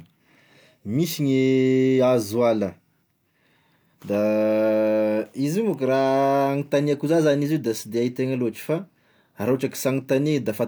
misy gny e hazo ala, da izy moa koa raha anotania akoa za zany izy io da sy de haintena avao fa raha ohatra ka s'anontania da